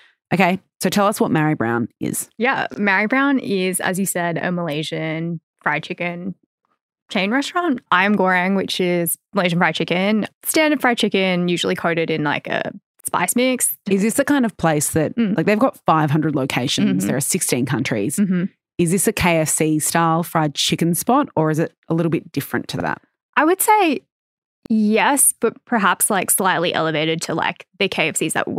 Okay, so tell us what Marrybrown is. Yeah, Marrybrown is, as you said, a Malaysian fried chicken chain restaurant. Ayam Goreng, which is Malaysian fried chicken, standard fried chicken, usually coated in like a spice mix. Is this the kind of place that, mm. like, they've got 500 locations, mm-hmm. there are 16 countries. Mm-hmm. Is this a KFC style fried chicken spot or is it a little bit different to that? I would say yes, but perhaps like slightly elevated to like the KFCs that